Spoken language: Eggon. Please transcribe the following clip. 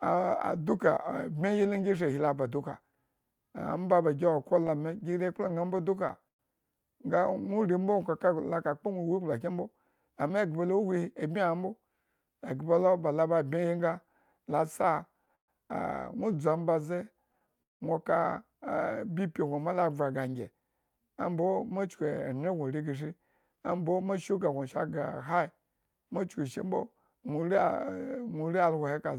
duka ohi ombyeyi la ahri ahe alo aba duka omba ba gi iwo kola mii, giri ekplañaa mbo duka nga nwo ri mbo, nwo koka laka kpo nwo ewu ekplakyen mbo, amma ahba lo uwuhi abmi mbo. Eghba lo ba bmyeyi nga la sa nwo dzu ambaze nwo ka a bp gno omba ze ma vru agre angye, ombo chuku engre gno rfi greshri, omba ma shuga sa gre high, ma chuku eshimbo nwo ri eh algo he kaza